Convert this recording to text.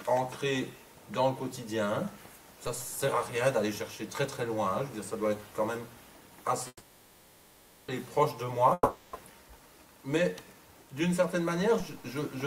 ancré dans le quotidien. Ça ne sert à rien d'aller chercher très très loin. Je veux dire, ça doit être quand même assez proche de moi. Mais d'une certaine manière, je, je,